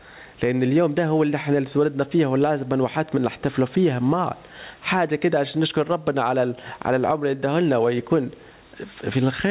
عشان اليوم ده هو اليوم الي احنا اتولدنا فيه ولازما وحتما نحتفلوا بيه امال، حاجة كده عشان نشكر ربنا على العمر الي ادالهولنا ويكون في الخير